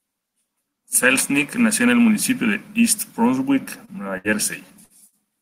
Selznick nació en el municipio de East Brunswick, Nueva Jersey.